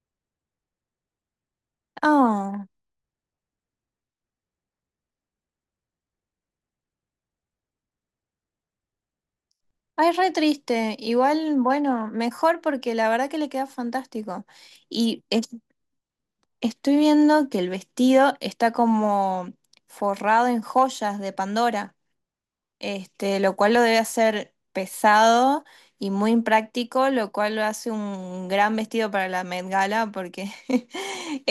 Ah, ay, re triste. Igual, bueno, mejor porque la verdad que le queda fantástico. Y es- estoy viendo que el vestido está como forrado en joyas de Pandora, este, lo cual lo debe hacer pesado y muy impráctico, lo cual lo hace un gran vestido para la Met Gala porque